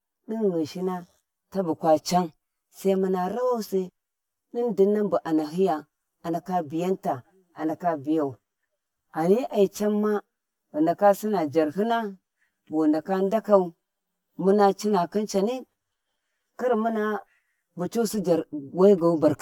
din Ghinshina, tabu kwa can sai muma rawusi din dinbu a nahiya, a ndaka biyanta a ndaka bijau ghani ai can ma ghi ndaka sinna jarhina bughi ndaka ndakau mna cina khin cani mana bucisi gu we ghu